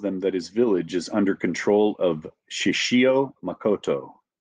them that his village is under control of Shishio Makoto.